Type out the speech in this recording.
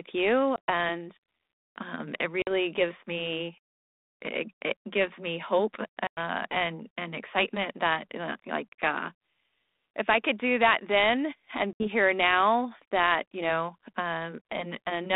with you, and um, it really gives me it, it gives me hope uh, and and excitement that uh, like uh, if I could do that then and here now, that you know, um, and, and